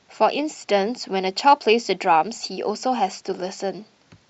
for instance when a child plays the drums he also has to listen